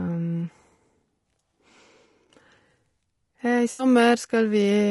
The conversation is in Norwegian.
I sommer skal vi...